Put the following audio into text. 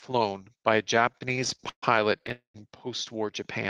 flown by a Japanese pilot in postwar Japan.